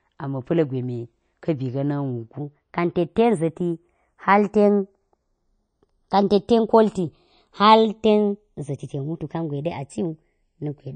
amma̱ pa̱l gweme ka̱ bi ga̱na̱n wukgu kan tet ten za̱ti hal ten kan tet ten kolti hal ten za̱ti ten wutu kangwe ɗe a ci wu.